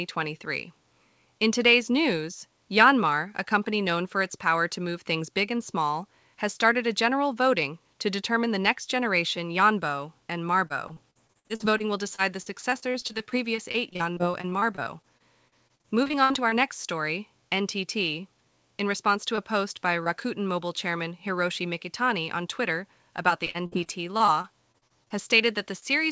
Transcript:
2023. In today's news, Yanmar, a company known for its power to move things big and small, has started a general voting to determine the next generation Yanbo and Marbo. This voting will decide the successors to the previous eight Yanbo and Marbo. Moving on to our next story, NTT, in response to a post by Rakuten Mobile chairman Hiroshi Mikitani on Twitter about the NTT law, has stated that the series